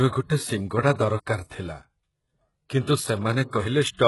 ଗୋଟେ ସିଙ୍ଗଡ଼ା ଦରକାର ଥିଲା କିନ୍ତୁ ସେମାନେ କହିଲେ